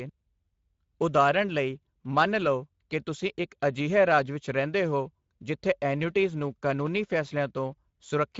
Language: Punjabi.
ਉਦਾਹਰਨ ਲਈ, ਮੰਨ ਲਓ ਕਿ ਤੁਸੀਂ ਇੱਕ ਅਜਿਹੇ ਰਾਜ ਵਿੱਚ ਰਹਿੰਦੇ ਹੋ ਜਿੱਥੇ ਐਨਯੂਟੀਜ਼ ਨੂੰ ਕਾਨੂੰਨੀ ਫੈਸਲਿਆਂ ਤੋਂ ਸੁਰੱਖਿਅਤ